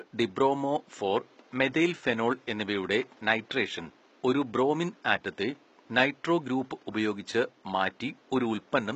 dibromo four methylphenol എന്നിവയുടെ nitration ഒരു bromine ആറ്റത്തെ നൈട്രോ ഗ്രൂപ്പ് ഉപയോഗിച്ച് മാറ്റി ഒരു ഉൽപ്പന്നം